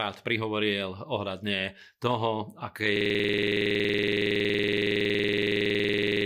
rád prihovoril ohľadne toho, aké